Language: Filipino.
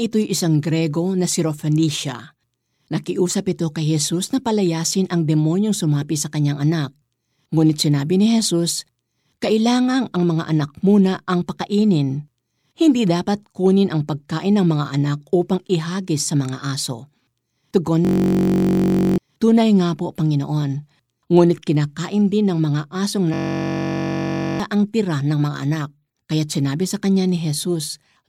ito'y isang Grego na si Rofanicia. Nakiusap ito kay Jesus na palayasin ang demonyong sumapi sa kanyang anak. Ngunit sinabi ni Jesus, kailangang ang mga anak muna ang pakainin. Hindi dapat kunin ang pagkain ng mga anak upang ihagis sa mga aso. Tugon Tunay nga po, Panginoon, ngunit kinakain din ng mga asong ang tira ng mga anak. Kaya't sinabi sa kanya ni Jesus,